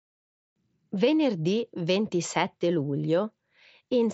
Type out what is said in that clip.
Venerdì 27 luglio, in